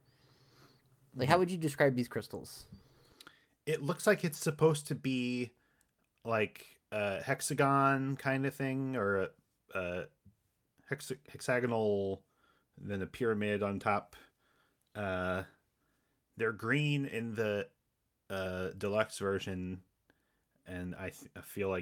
Like, how would you describe these crystals? It looks like it's supposed to be like a hexagon kind of thing, or a, a hexagonal, then a pyramid on top. Uh, they're green in the uh, deluxe version, and I, th- I feel like